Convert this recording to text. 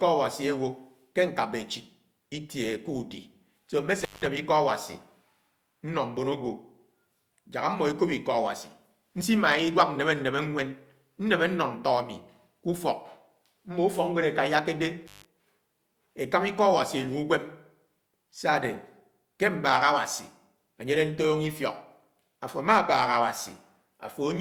iko Awasi áwo ke ñkábá echid itiché ké údi. Mme ñse neme iko Awasi ññò mbón ágwo. Jak ámmọ ekóp ikọ Awasi, nsimaha inwak némé-némé nwén, neme ññọ ñtọ ami ku-úfok, mmó ufoknwéd ekáyákédé ékámá ikọ Awasi elú únwén sá-adé ke mbáak Awasi ánye ade ñtónó ifiok. Afó ama abaj Awasi afo anyie